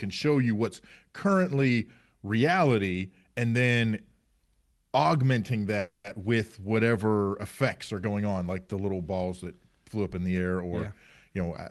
can show you what's currently reality, and then augmenting that with whatever effects are going on, like the little balls that flew up in the air or. Yeah you know uh,